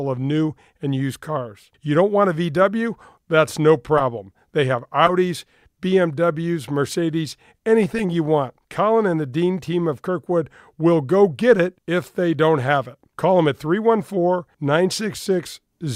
of new and used cars. You don't want a VW? That's no problem. They have Audis, BMWs, Mercedes, anything you want. Colin and the Dean team of Kirkwood will go get it if they don't have it. Call them at 314 966